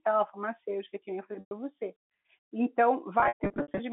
hospital, farmacêutica, que nem eu falei para você. Então, vai ter procedimento